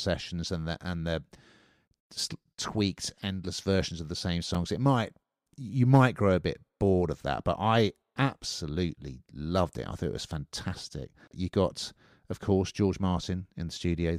sessions and the and the tweaked endless versions of the same songs. It might you might grow a bit bored of that, but I absolutely loved it. I thought it was fantastic. You got, of course, George Martin in the studio,